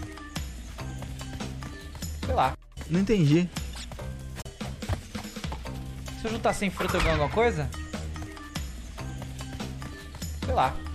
Não entendi. Se eu juntar sem fruta eu ganho alguma coisa? Sei lá.